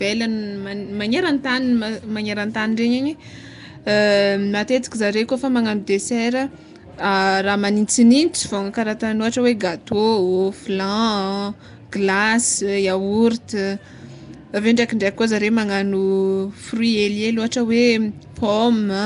ivelany magnerantany magnerantagny ndregny igny matetiky zare kôfa magnagno desera raha magnintsignintsy fôgna kara ataonao ôhatra hoe gatô, flan, glasy, yaorta, aveo ndraikindraiky fô zareo magnao fruit helihely pomme